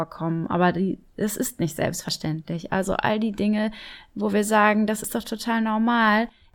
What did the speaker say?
vorkommen, aber die, das ist nicht selbstverständlich. Also all die Dinge, wo wir sagen, das ist doch total normal,